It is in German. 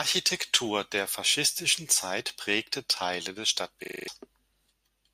Architektur der faschistischen Zeit prägte Teile des Stadtbilds.